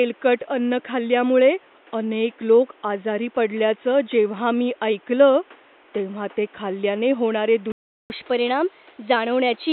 तेलकट अन्न खाल्ल्यामुळे अनेक लोक आजारी पडल्याचं जेव्हा मी ऐकलं, तेव्हा ते खाल्ल्याने होणारे दुष्परिणाम जाणवण्याची